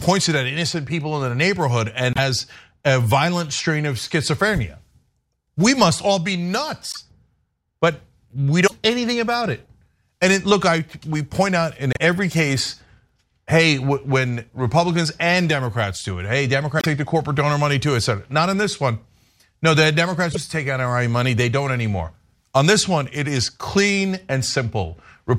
points it at innocent people in the neighborhood and has a violent strain of schizophrenia? We must all be nuts. But we anything about it. And it, look, I, we point out in every case hey, when Republicans and Democrats do it, hey, Democrats take the corporate donor money too, et cetera. Not on this one. No, the Democrats used to take NRA money, they don't anymore. On this one, it is clean and simple.